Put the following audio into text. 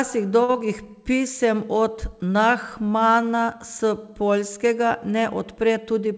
dolgih pisem od Nahmana s Poljskega ne odpre tudi